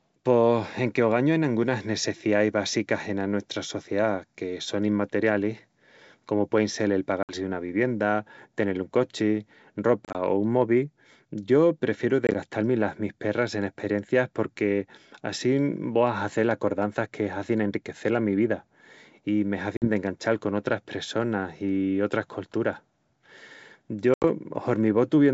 Pos enque ogañu ain angunas nesseciais básicas ena nuestra sociedá que sonin materialis, comu puein sel el pagal-si una vivienda, tenel un cochi, ropa o un mobi, yo prefieru de gastalmi las mis perras en esperencias porque assín vó a hazel acordanças que hazin enriquecel la mi vida i me hazin d'enganchal con otras pressonas i otras colturas. Yo, hormi vó tuviendu